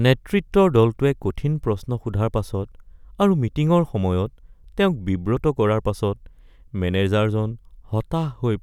নেতৃত্বৰ দলটোৱে কঠিন প্ৰশ্ন সোধাৰ পাছত আৰু মিটিঙৰ সময়ত তেওঁক বিব্ৰত কৰাৰ পাছত মেনেজাৰজন হতাশ হৈ